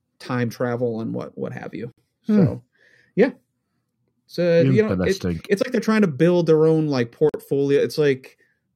time travel and what what have you. Hmm. So yeah, so uh, you know, it, it's like they're trying to build their own like portfolio. It's like